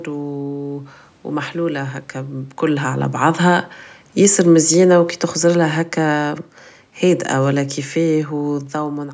و محلولة هكدا كلها على بعضها ياسر مزيانة تخزرلها هكدا هادئة ولا كيفاش و ضوء